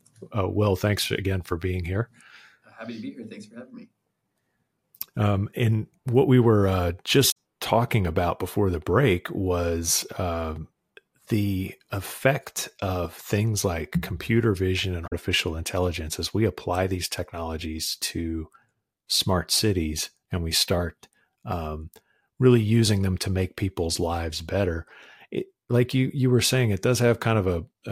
uh, Will, thanks again for being here. Happy to be here. Thanks for having me. Um, and what we were uh, just talking about before the break was uh, the effect of things like computer vision and artificial intelligence as we apply these technologies to smart cities and we start um, really using them to make people's lives better. It, like you you were saying, it does have kind of a, a